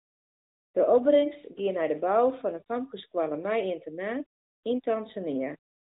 De opbringst giet nei de bou fan in famkesskoalle mei ynternaat yn Tanzania.